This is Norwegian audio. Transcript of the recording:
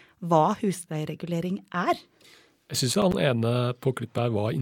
hva husleieregulering er? Jeg syns han ene på klippet her var